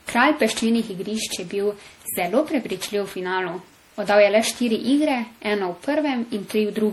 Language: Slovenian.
Kralj peščenih igrišč je bil zelo prepričljiv v finalu, oddal je le štiri igre, eno v prvem in tri v